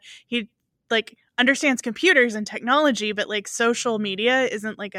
he like understands computers and technology but like social media isn't like